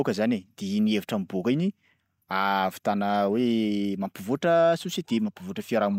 zany e de iny hevitra miboka iny ahavitana hoe mampivoatra société, mampivoatra fiarahamonina